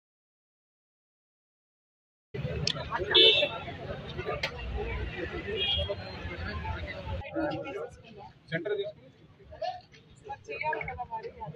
centre